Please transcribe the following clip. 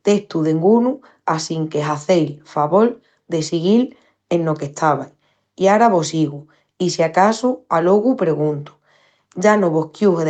testu dengunu assínque hazei'l favol de siguil eno qu'estavais i ara vos sigu. I si acasu alogu perguntu. Ya no vos quiu de